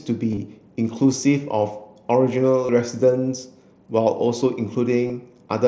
to be inclusive of original residents while also including